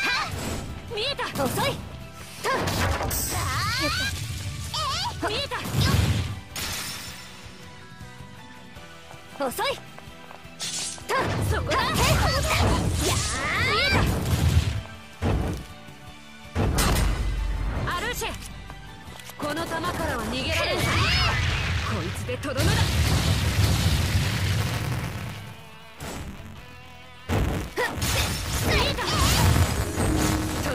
見えた遅いたえー、見えた遅いたそこだや見えたアルシェこの弾からは逃げられない、こいつでとどめだ